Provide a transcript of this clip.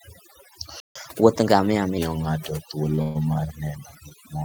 wuodh ngamia miyo ng'ato thuolo mar neno gik